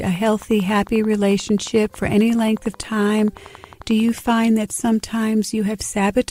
a healthy, happy relationship for any length of time? Do you find that sometimes you have